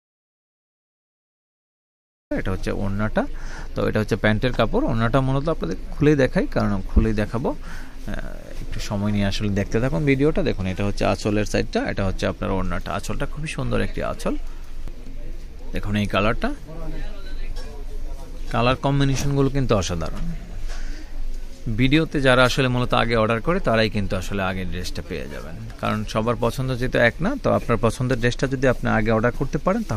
এটা হচ্ছে ওড়নাটা তো এটা হচ্ছে প্যান্টের কাপড় ওড়নাটা মূলত আপনাদের খুলেই দেখাই কারণ খুলেই দেখাবো একটু সময় নিয়ে আসলে দেখতে থাকুন ভিডিওটা দেখুন এটা হচ্ছে আঁচলের সাইডটা এটা হচ্ছে আপনার ওড়নাটা আঁচলটা খুবই সুন্দর একটি আঁচল দেখুন এই কালারটা কালার কম্বিনেশনগুলো কিন্তু অসাধারণ ভিডিওতে যারা আসলে মূলত আগে অর্ডার করে তারাই কিন্তু আসলে আগে ড্রেসটা পেয়ে যাবেন কারণ সবার পছন্দ যেহেতু এক না তো আপনার পছন্দের ড্রেসটা যদি আপনি আগে অর্ডার করতে পারেন